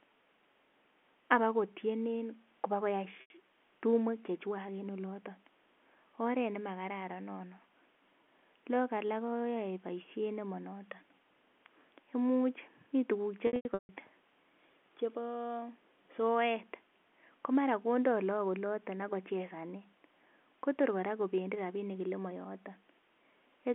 apakotoene kopokoyai tumwek chekwach en oloto oret nemakararan noton laak alak ko yoei boishet nema noton imuch mi tukuk chekikoit chepo soet ko mara kora konde laak oloten akochesane Kotor kora kopendi ropinik ole mayoto